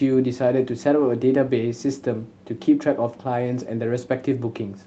Chew decided to settle a database system to keep track of clients and their respective bookings